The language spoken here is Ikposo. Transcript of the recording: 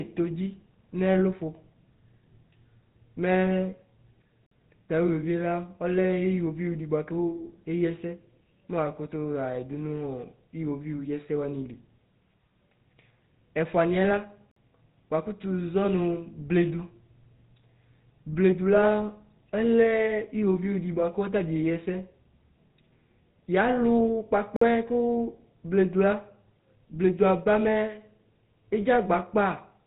afɔnetɔdzi nɛlʋ fʋ, mɛ tawe bila ɔlɛ iwoviʋ di bʋakʋ ayi ɛsɛ mɛ wakʋtʋ ɣayi dʋnʋ iwoviʋ yiɛsɛ wanili; ɛfʋaniɛ la wakʋtʋ zɔnʋ bledʋ, bledʋ la ɔlɛ iwoviʋ di bʋakʋ ɔtabi eyi ɛsɛ yalʋ kpakpɛ kʋ bledʋ la, bledʋ aba mɛ edzagba kpa